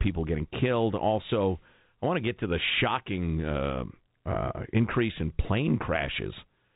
people getting killed. Also, I want to get to the shocking uh, uh, increase in plane crashes